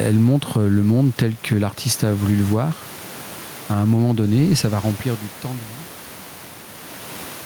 montre le monde tel que l'artiste a voulu le voir à un moment donné, et ça va remplir du temps de vie chez les autres, et